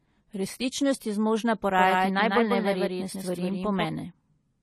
Resničnost je zmožna porajati najbolj neverjetne stvari in pomene.